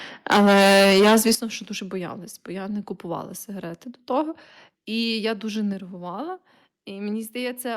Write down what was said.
Але я, звісно, що дуже боялась, бо я не купувала сигарети до того. І я дуже нервувала. І мені здається,